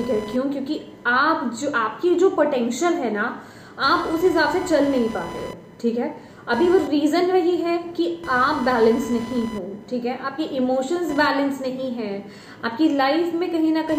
ठीक है क्यों क्योंकि आप जो आपकी जो पोटेंशियल है ना आप उस हिसाब से चल नहीं पा रहे हो ठीक है अभी वो रीज़न वही है कि आप बैलेंस नहीं हो ठीक है आपके इमोशंस बैलेंस नहीं है आपकी लाइफ में कहीं ना